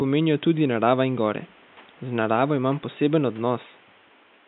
pomenijo tudi narava in gore: "Z naravo imam poseben odnos.